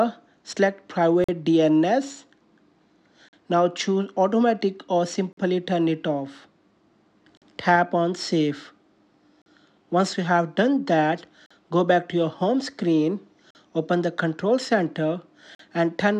select private DNS. Now choose automatic or simply turn it off. Tap on save. Once you have done that, go back to your home screen, open the control center and turn